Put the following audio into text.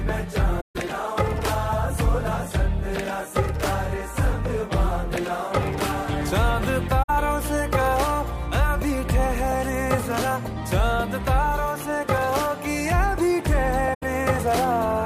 मैं जान लाऊंगा सोलह संदला सितारे संग बांध लाऊंगा चांद तारों से कहो अभी ठहरे जरा चांद तारों से कहो कि अभी ठहरे जरा